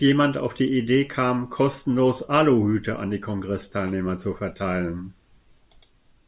jemand auf die Idee kam, kostenlos Aluhüte an die Kongressteilnehmer zu verteilen.